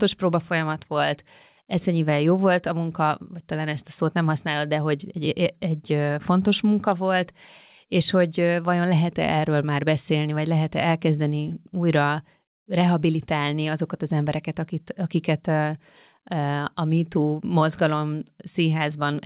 próbafolyamat volt, eszenyivel jó volt a munka, vagy talán ezt a szót nem használod, de hogy egy, egy fontos munka volt, és hogy vajon lehet-e erről már beszélni, vagy lehet-e elkezdeni újra rehabilitálni azokat az embereket, akit, akiket a MeToo mozgalom színházban